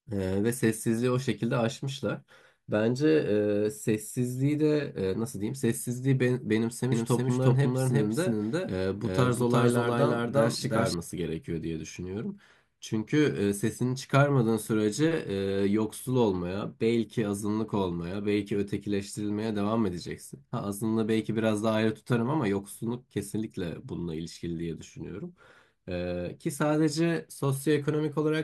Ee, ve sessizliği o şekilde aşmışlar. Bence e, sessizliği de e, nasıl diyeyim sessizliği ben- benimsemiş toplumların hepsinin de e, bu tarz olaylardan ders çıkarması gerekiyor diye düşünüyorum. Çünkü e, sesini çıkarmadığın sürece e, yoksul olmaya, belki azınlık olmaya, belki ötekileştirilmeye devam edeceksin. Ha, azınlığı belki biraz daha ayrı tutarım ama yoksulluk kesinlikle bununla ilişkili diye düşünüyorum. Ee, ki sadece sosyoekonomik olarak